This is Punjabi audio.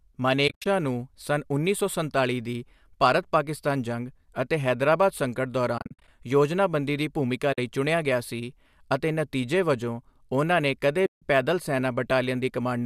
ਮਾਨੇਕਸ਼ਾ ਨੂੰ ਸੰਨ ਉੱਨੀ ਸੌ ਸੰਤਾਲੀ ਦੀ ਭਾਰਤ ਪਾਕਿਸਤਾਨ ਜੰਗ ਅਤੇ ਹੈਦਰਾਬਾਦ ਸੰਕਟ ਦੌਰਾਨ ਯੋਜਨਾਬੰਦੀ ਦੀ ਭੂਮਿਕਾ ਲਈ ਚੁਣਿਆ ਗਿਆ ਸੀ ਅਤੇ ਨਤੀਜੇ ਵਜੋਂ, ਉਹਨਾਂ ਨੇ ਕਦੇ ਪੈਦਲ ਸੈਨਾ ਬਟਾਲੀਅਨ ਦੀ ਕਮਾਂਡ